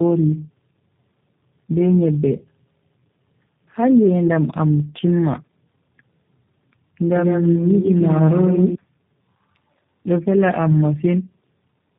be nyebbe ha ngedam am timma ngam mi yidi marori do vela am masin.